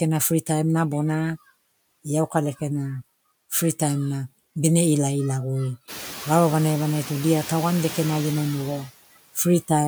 lekena fritaim na bona iauka lekena fritaim na bene ilaila goi garo vanagi vanagi tu dia tauani lekena genai mogo fritaim